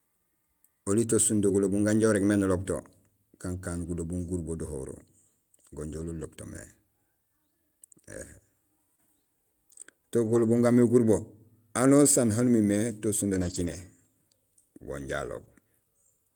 Oli to sundo gulobum ganj urégmé nuloob to kankaan gulobum gurubo déhoro; go inja ouloob to mé éém. To gulogum gaamé gurubo anusaan haan umimé to sundo naciné go inja aloob.